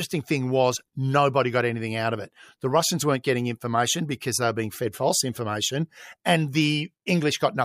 thing was nobody got anything out of it. The Russians weren't getting information because they were being fed false information. And the English got